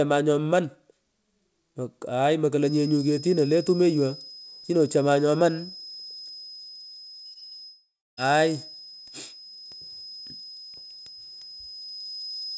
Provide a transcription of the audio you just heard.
chomaa khe hay makulonyenga kasino le tama gho nyi echoman nyaman mhh